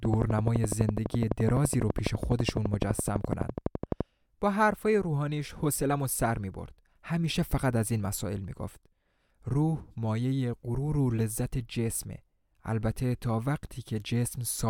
دورنمای زندگی درازی رو پیش خودشون مجسم کنن با حرفای روحانیش حسلم و سر میبرد همیشه فقط از این مسائل میگفت روح مایه غرور و لذت جسمه البته تا وقتی که جسم